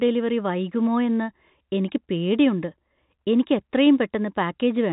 delivery വൈകുമോയെന്നു എനിക്ക് പേടിയുണ്ട്, എനിക്ക് എത്രയും പെട്ടന്ന് പാക്കേജ്